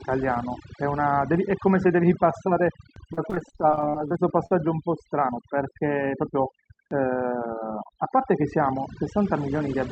italiano. È una, devi- è come se devi passare da questa- questo passaggio un po' strano, perché proprio, eh, a parte che siamo 60 milioni di